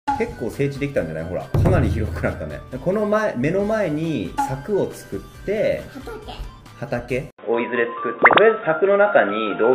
結構整地できたんじゃないほらかなり広くなったねこの前目の前に柵を作って畑をいずれ作ってとりあえず柵の中に動